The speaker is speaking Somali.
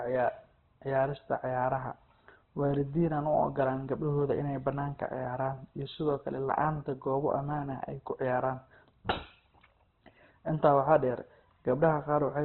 waalidin aan u ogolaanin in gabdahooda banaanka ciyaaran iyo sido kale laanta gooba amaan ah oo aay ku ciyaaran, intaa waxaa deer gabdaha qaar waxeey